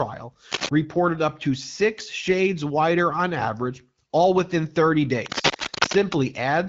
trial reported up to six shades whiter on average, all within 30 days. Simply add